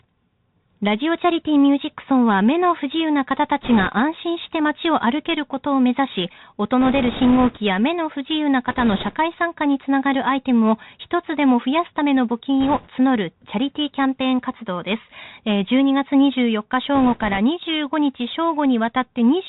ラジオチャリティミュージックソンは目の不自由な方たちが安心して街を歩けることを目指し、音の出る信号機や目の不自由な方の社会参加につながるアイテムを一つでも増やすための募金を募るチャリティキャンペーン活動です。12月24日正午から25日正午にわたって